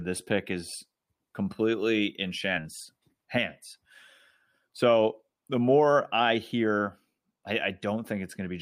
This pick is completely in Shanahan's hands. So the more I hear, I, I don't think it's going to be